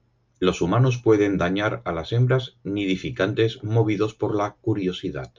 los humanos pueden dañar a las hembras nidificantes movidos por la curiosidad.